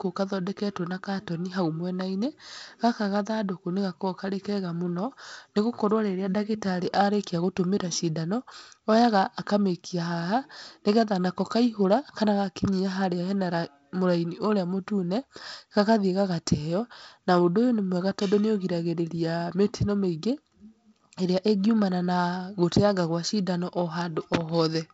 gathondeketwo na katoni hau mwena-inĩ, gaka gathandũkũ nĩ gakoragwo karĩ kega mũno, nĩ gũkorwo rĩrĩa ndagĩtarĩ arĩkia gũtũmĩra cindano, oyaga akamĩikia haha, nĩgetha nako kaihũra kana gakinyia harĩa hena mũraini ũrĩa mũtune, gagathiĩ gagateyo, na ũndũ ũyũ nĩ mwega tondũ nĩ ũgiragĩrĩria mĩtino mĩingĩ, ĩrĩa ĩngiumana na gũteanga gwa cindano o handũ o hothe.